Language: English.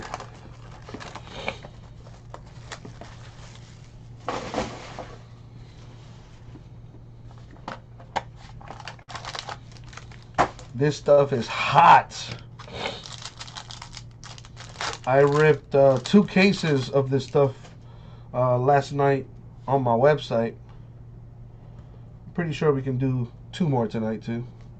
This stuff is hot. I ripped uh, two cases of this stuff uh, last night on my website. Pretty sure we can do two more tonight too.